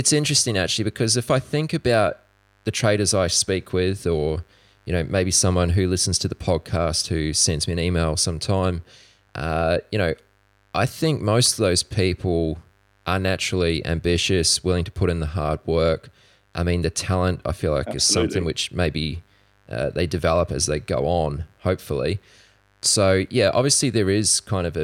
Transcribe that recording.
it's interesting actually because if I think about the traders I speak with, or you know, maybe someone who listens to the podcast who sends me an email sometime, uh, you know, I think most of those people are naturally ambitious, willing to put in the hard work. I mean, the talent I feel like Absolutely. is something which maybe uh, they develop as they go on, hopefully. So, yeah, obviously there is kind of a,